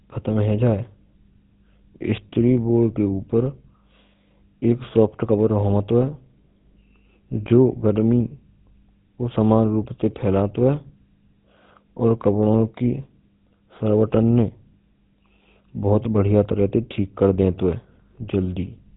khatm h jaye. Istri borad ke upar ek soft cover hot h jo garmi saman roop te failato hai aur kapdon ki salbatan ne bahut badhiya tarah ye thik kr deti h jaldi.